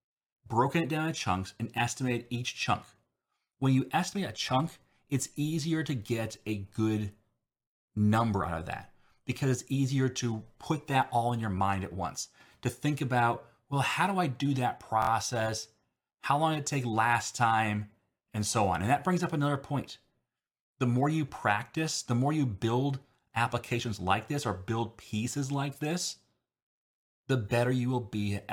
broken it down into chunks and estimated each chunk. When you estimate a chunk, it's easier to get a good number out of that because it's easier to put that all in your mind at once, to think about well, how do I do that process? How long did it take last time? And so on. And that brings up another point. The more you practice, the more you build applications like this or build pieces like this, the better you will be at